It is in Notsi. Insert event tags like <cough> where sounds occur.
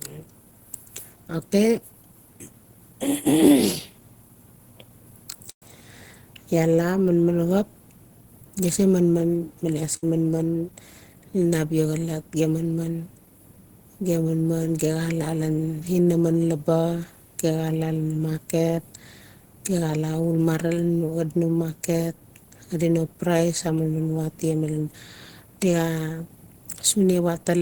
<unintelligible> <noise> okay <noise> iaa se manman lan abia xolot gem manman gi xa la lan makef ge xa la uul mara lan xadi no maket xadi no price a manman watia di xa sune watala